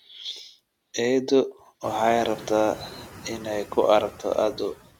Eedo waxay rabtaa inay ku aragto aad u